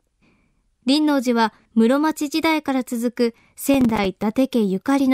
林能寺は室町時代から続く仙台伊達家ゆかり